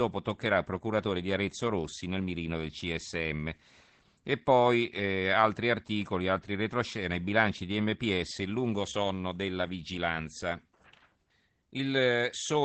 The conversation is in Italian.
dopo toccherà al procuratore di Arezzo Rossi nel mirino del CSM e poi eh, altri articoli, altri retroscena, i bilanci di MPS, il lungo sonno della vigilanza. Il eh, sole